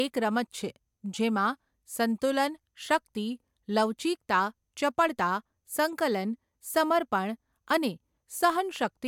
એક રમત છે જેમાં સંતુલન, શક્તિ, લવચિકતા, ચપળતા, સંકલન, સમર્પણ અને સહનશક્તિની